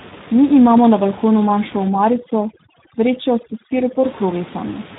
Mi imamo na balkonu manjšo omarico, vrečo s stiropor kroglicami.